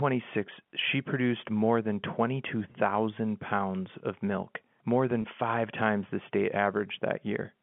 1926, she produced more than 22,000 pounds of milk more than five times the state average that year,